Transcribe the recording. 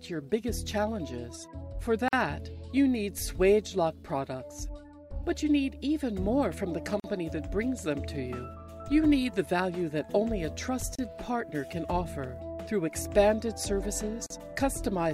your biggest challenges. For that, you need Swagelok products. But you need even more from the company that brings them to you. You need the value that only a trusted partner can offer through expanded services, customized